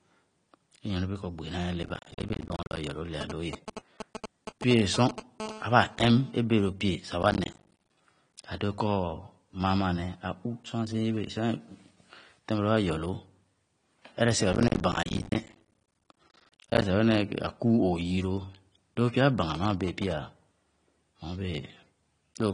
̣nyorne be̍e̍ kɔ kpugi naa ye le ba ébèè bòán lō ayɔ lōō lɛa lō ye. Pye sor aba ɛm é bèè lō pie sah wa neh. a̍òòō kɔ maa maa néé ā ụ ̣sor ā´si´e bee. sor e̍ ụ̣ ̣. tɛma lōō āyɔ lòò Ere sigha lōō néé aküu-òò yii tɛ̄n. ere sigha lòò héé aküu-òò yü lo̍̍o̍. Lōō pya bāghàn nɔ a̍bee pyà nɔ bèè lo ̄